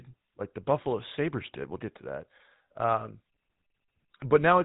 like the Buffalo Sabres did. We'll get to that. Um, but now